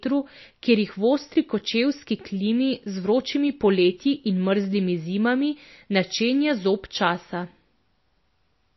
kjer jih v ostri kočevski klimi z vročimi poletji in mrzlimi zimami načenja zob časa.